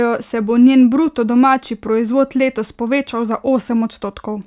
se bo njen bruto domači proizvod letos povečal za osem odstotkov.